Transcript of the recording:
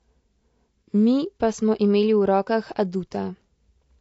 Mi pa smo imeli v rokah aduta.